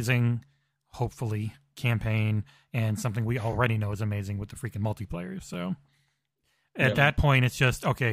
amazing, hopefully, campaign and something we already know is amazing with the freaking multiplayer. So at yeah. that point, it's just okay.